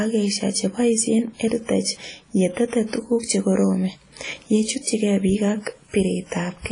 ak Asia chepoishe EdTech ye tete tuguk che koromen, ye chutchikei pik ak piret ab